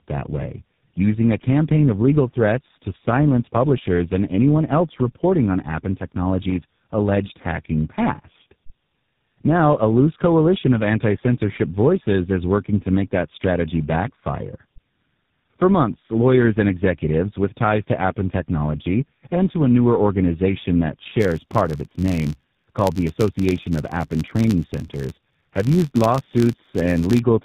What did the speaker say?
that way, using a campaign of legal threats to silence publishers and anyone else reporting on Appin Technologies' alleged hacking past. Now, a loose coalition of anti censorship voices is working to make that strategy backfire. For months, lawyers and executives with ties to Appin Technology and to a newer organization that shares part of its name, called the Association of Appin Training Centers, have used lawsuits and legal